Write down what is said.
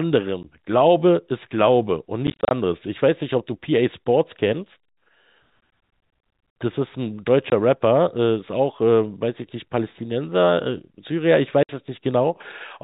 anderem. Glaube ist Glaube und nichts anderes. Ich weiß nicht, ob du PA Sports kennst. Das ist ein deutscher Rapper, äh, ist auch, äh, weiß ich nicht, Palästinenser, äh, Syrier, ich weiß es nicht genau.